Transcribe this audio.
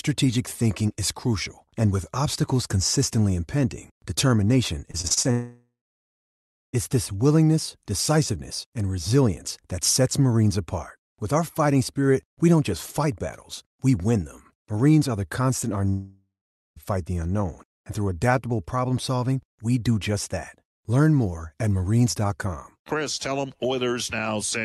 strategic thinking is crucial, and with obstacles consistently impending, determination is essential It's this willingness, decisiveness, and resilience that sets Marines apart. With our fighting spirit, we don't just fight battles, we win them. Marines are the constant our fight the unknown, and through adaptable problem solving, we do just that. Learn more at marines.com. Chris, tell them Oilers Now sent